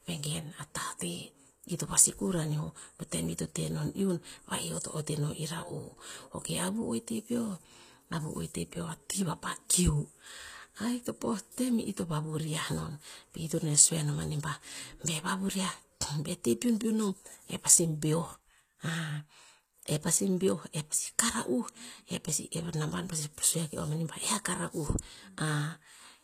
Vegen a tate i to vasikur oh anio potem ito te non iun va'ih eoto ot ino ira u. Ok avu oete peo, avu oete peo ati vapa kiu, ahik to pohtem ito vavuriah non, ito nes sue anon manih bah, be vavuriah be te piunpiun, nom epasi beoh, huh, e pasi bo-eoh epasi kara uh, epasi namban pasi sue ake uah mani bah eh akara.